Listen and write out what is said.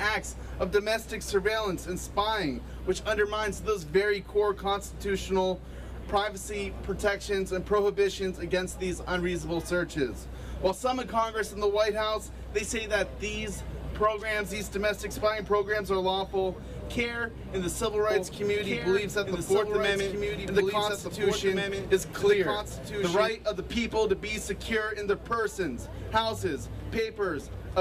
acts of domestic surveillance and spying, which undermines those very core constitutional privacy protections and prohibitions against these unreasonable searches. While some in Congress and the White House, they say that these programs, these domestic spying programs are lawful, CAIR in the civil rights community believes that the Fourth Amendment and the Constitution is clear the right of the people to be secure in their persons, houses, papers,